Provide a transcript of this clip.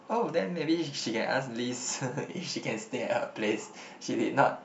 oh then maybe she can ask Liz if she can stay at her place she did not